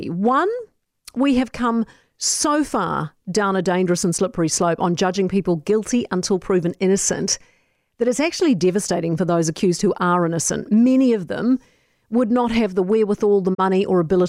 One, we have come so far down a dangerous and slippery slope on judging people guilty until proven innocent that it's actually devastating for those accused who are innocent. Many of them would not have the wherewithal, the money, or ability